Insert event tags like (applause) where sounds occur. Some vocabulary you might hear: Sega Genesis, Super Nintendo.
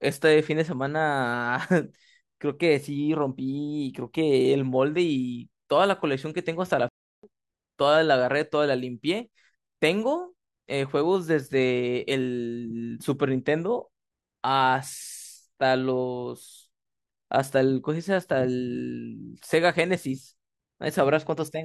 este fin de semana (laughs) creo que sí rompí, creo que el molde y toda la colección que tengo hasta la toda la agarré, toda la limpié. Tengo eh, juegos desde el Super Nintendo hasta los, hasta el, ¿cómo se dice? Hasta el Sega Genesis. Ahí sabrás cuántos